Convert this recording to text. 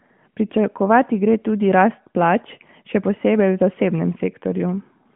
Pričakovati gre tudi rast plač, še posebej v zasebnem sektorju.